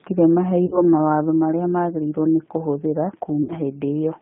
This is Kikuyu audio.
maheirwo mawatho marĩa magĩrirwo nĩ kũhũthĩra kuma hĩndĩ ĩyo.